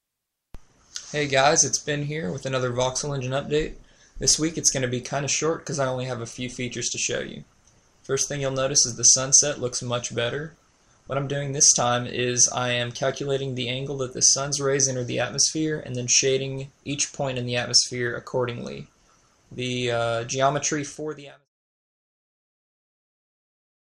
Hey guys, it's Ben here with another voxel engine update. This week it's going to be kind of short because I only have a few features to show you. First thing you'll notice is the sunset looks much better. What I'm doing this time is I am calculating the angle that the sun's rays enter the atmosphere and then shading each point in the atmosphere accordingly. The uh, geometry for the atmosphere is a geodesic dome,